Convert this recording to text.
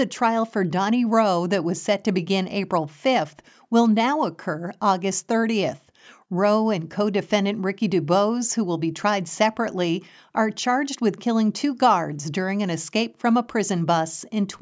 the trial for Donnie Rowe that was set to begin April 5th will now occur August 30th. Rowe and co defendant Ricky Dubose, who will be tried separately, are charged with killing two guards during an escape from a prison bus in